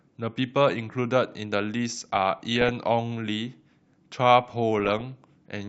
the people included in the list are Ian Ong Li Chua Poh Leng and